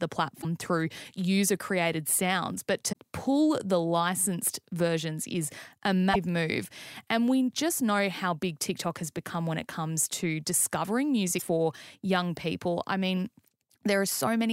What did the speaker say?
the platform through user created sounds, but to pull the licensed versions is a massive move. And we just know how big TikTok has become when it comes to discovering music for young people. I mean, there are so many